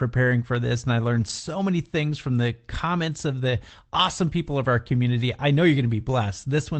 preparing for this, and I learned so many things from the comments of the awesome people of our community. I know you're going to be blessed. This